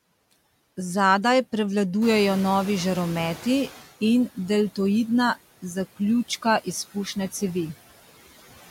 Zadaj prevladujejo novi žarometi in deltoidna zaključka izpušne cevi.